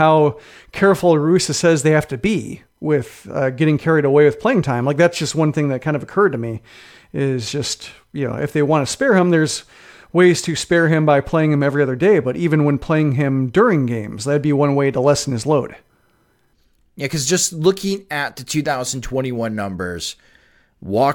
how careful Russa says they have to be with uh, getting carried away with playing time, like that's just one thing that kind of occurred to me is just, you know, if they want to spare him, there's ways to spare him by playing him every other day. But even when playing him during games, that'd be one way to lessen his load. Yeah, because just looking at the 2021 numbers, walk